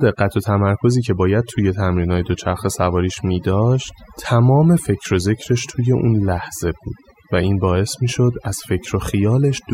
دقت و تمرکزی که باید توی تمرینای دوچرخه سواریش می داشت تمام فکر و ذکرش توی اون لحظه بود و این باعث می شد از فکر و خیالش